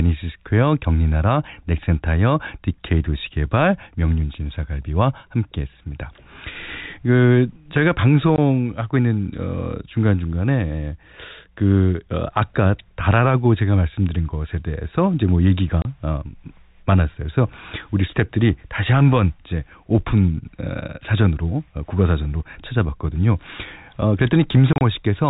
데니스스퀘어, 경리나라, 넥센타이어, 디케이 도시개발, 명륜진사갈비와 함께했습니다. 그 저희가 방송하고 있는 어, 중간중간에 그 어, 아까 달아라고 제가 말씀드린 것에 대해서 이제 뭐 얘기가 어, 많았어요. 그래서 우리 스탭들이 다시 한번 이제 오픈 어, 사전으로 어, 국어 사전으로 찾아봤거든요. 어, 그랬더니 김성호 씨께서